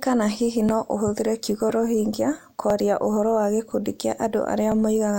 kana hihi no ahũthĩre kiugo "Rohingya" kwaria ũhoro wa gĩkundi kĩa andũ arĩa moigaga